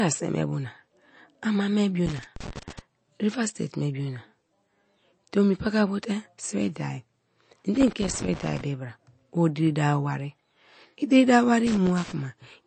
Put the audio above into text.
se me bu na, arma me bio na, rivers state bio na, tomi paka bo te sibi da i de ke sibi dabe bo bra? O diri dawo wari. I diri dawo wari mua kuma,